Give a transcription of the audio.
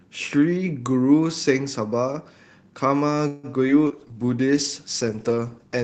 Sri Guru Singh Sabha Karma Kagyud Buddhist Centre and